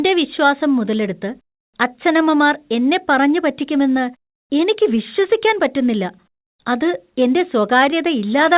വിശ്വാസം മുതലെടുത്ത്‌ അച്ഛനമ്മമാർ എന്നെ പറഞ്ഞു പറ്റിക്കുമെന്നു എനിക്ക് വിശ്വസിക്കാൻ പറ്റുന്നില്ല .അത് എന്‍റെ സ്വകാര്യത